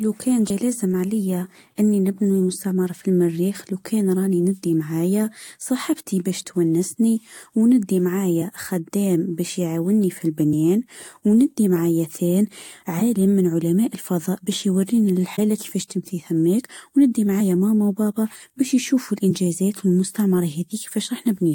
لو كان جلازم عليا اني نبني مستمر في المريخ لو كان راني ندي معايا صاحبتي بش تونسني وندي معايا خدام باش يعاوني في البنيان وندي معايا أثنين عالم من علماء الفضاء ايش يوريني الحاله كيفاش تديها وندي معايا ماما وبابا باش يشوفوا الانجازات و مستعمره هذيك كيفش راح نبنيها